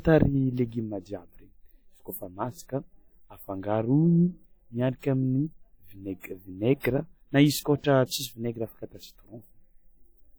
i legioma jiaby regny izy kôfa masaka afangarony miaraka amin'ny vinegra na izy koa ohatra tsisy vinegra afaka atao citron fô.